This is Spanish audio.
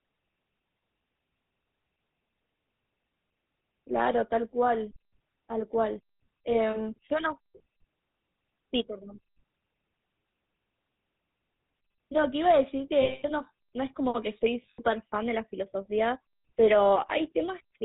Claro, tal cual, tal cual. Em, yo no. Sí, perdón. No, que iba a decir que yo no, no es como que soy súper fan de la filosofía, pero hay temas